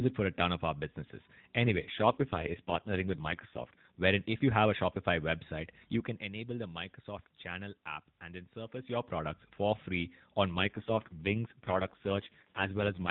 it for a ton of our businesses. Anyway, Shopify is partnering with Microsoft, wherein if you have a Shopify website, you can enable the Microsoft Channel app and then surface your products for free on Microsoft Bing's product search as well as